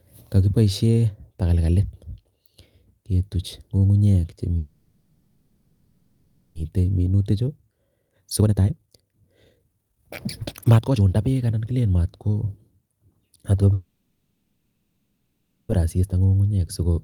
kagiboisie tagalgalit ketuch ng'ung'unyek chemite minutichu, sigo netai mat kochunda beek anan kilen mat ko mat kobir asista ng'ung'unyek